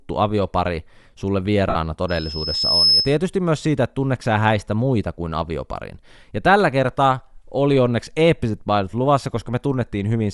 aviopari sulle vieraana todellisuudessa on. Ja tietysti myös siitä, että tunneksää häistä muita kuin avioparin. Ja tällä kertaa oli onneksi eeppiset painot luvassa, koska me tunnettiin hyvin